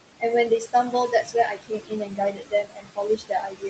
and when they stumble that's where I came in and guided them and polished their ideas